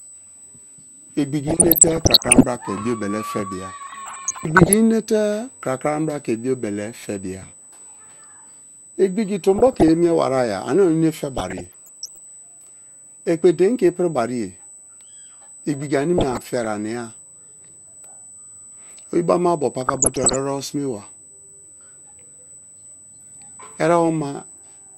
igbigi i̱ nate krakrabraa ke biobele fe bịa, igbigi̱ i nate krakra bia ke biobele fe bia igbigo tombo ke mie wari ye a ne enate fe̱ wariye ekpedien be ipiri wariye igbigi a ne i nate ani fe wariye ania. Oyibo ama-abo pakabote̱ o erebo sime wa erebo ma